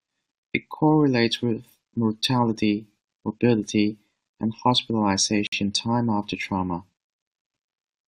It correlates with mortality, morbidity, and hospitalization time after trauma.